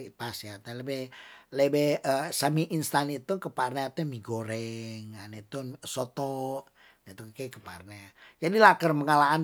ri pasea lebe mi instan itu kepare te mie goreng, nga nitun soto, nitun ke keparne. jadilah ker mengalaan